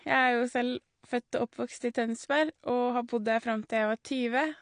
Jeg er jo selv født og oppvokst i Tønsberg og har bodd der fram til jeg var tyve.